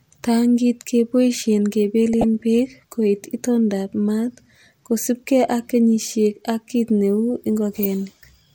Tankit keboishen kebelen beek koit itondaab maat kosiibge ak kenyisiek ak kit neu ingogenik.